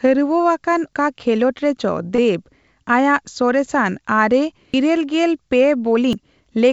ᱦᱟᱹᱨᱣᱟᱹ ᱟᱠᱟᱱ ᱚᱠᱟ ᱠᱷᱮᱞᱚᱰ ᱨᱮᱪᱚ ᱫᱮᱵᱽ ᱟᱭᱟᱜ ᱥᱚᱨᱮᱥᱟᱱ ᱟᱨᱮ/ᱤᱨᱟᱹᱞᱜᱮᱞ ᱯᱮ ᱵᱳᱞᱤᱝ